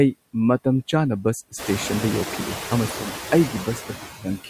ꯑꯩ ꯃꯇꯝꯆꯥꯅ ꯕꯁ ꯁ꯭ꯇꯦꯁꯟꯗ ꯌꯧꯈꯤꯗꯦ ꯑꯃꯁꯨꯡ ꯑꯩꯒꯤ ꯕꯁ ꯑꯗꯨ ꯅꯪꯈꯤꯗꯦ꯫